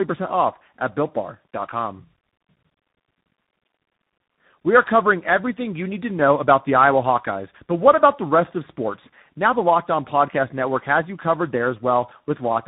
20% off at builtbar.com. We are covering everything you need to know about the Iowa Hawkeyes, but what about the rest of sports? Now, the Locked On Podcast Network has you covered there as well with Locked